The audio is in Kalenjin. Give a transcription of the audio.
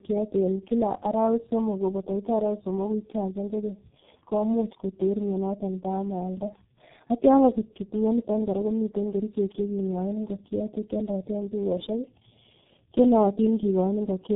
ingokyeet en kila arawek somok. Kobotoitoi arawek somoku ichanchan kokeny, komuch koter mionotok bo amaldaa. Ak yon, kokochut mionitok kora komiten kerichek, chekinyoen ingokyet chekioldotee en tukosiek, chenootin kikochin ingokyet